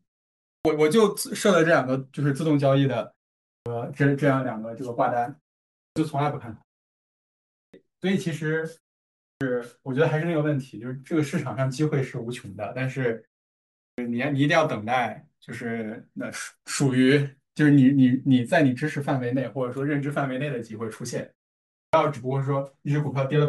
我我就自设了这两个就是自动交易的个这这样两个这个挂单，就从来不看。所以，所以其实就是我觉得还是那个问题，就是这个市场上机会是无穷的，但是就是你要你一定要等待，就是那属属于就是你你你在你知识范围内或者说认知范围内的机会出现，要只不过说一只股票跌了